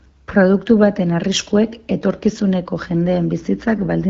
Produktu baten arriskuek etorkizuneko jendeen bizitzak